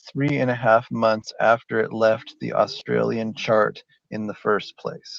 three-and-a-half months after it left the Australian Chart in the first place.